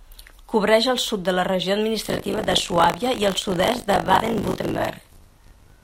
Cobreix el sud de la regió administrativa de Suàbia i el sud-est de Baden-Württemberg.